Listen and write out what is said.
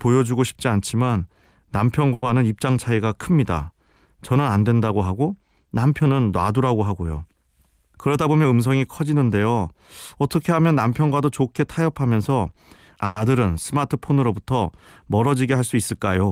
보여주고 싶지 않지만 남편과는 입장 차이가 큽니다. 저는 안 된다고 하고 남편은 놔두라고 하고요. 그러다 보면 음성이 커지는데요. 어떻게 하면 남편과도 좋게 타협하면서 아들은 스마트폰으로부터 멀어지게 할 수 있을까요?